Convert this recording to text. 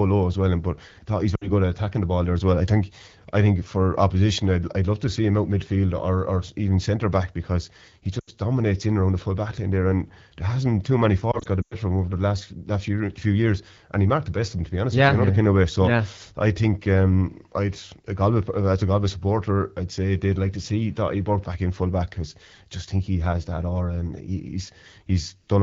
low as well. And but he's good at attacking the ball there as well. I think I think for opposition, I'd, I'd love to see him out midfield or, or even centre back because he just dominates in around the full back line there. And there hasn't too many forwards got a better of him over the last last few, few years. And he marked the best of them to be honest. Yeah, you yeah. the kind of way. So yeah. I think um, I'd a Galway, as a Galway supporter, I'd say they'd like to see he brought back in full back because I just think he has that aura and he's he's done